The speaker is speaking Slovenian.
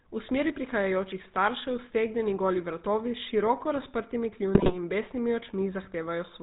"V smeri prihajajočih staršev stegnjeni goli vratovi s široko razprtimi kljuni in besnimi očmi zahtevajo